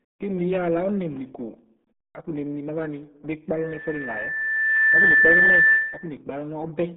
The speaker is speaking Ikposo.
kemli yaxala ananemli kʋ akɔnemli mavani mekpalɔ nɛfʋɛdi layɛ makɔnekpe alɔ nʋ mɛ akɔnekpe alɔ nɔbɛ